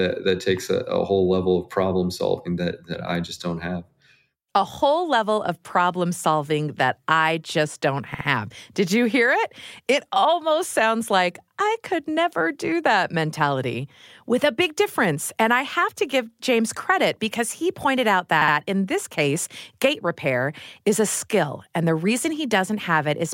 that that takes a, a, whole level of problem solving that that I just don't have. A whole level of problem solving that I just don't have. Did you hear it? It almost sounds like I could never do that mentality with a big difference. And I have to give James credit because he pointed out that in this case, gate repair is a skill. And the reason he doesn't have it is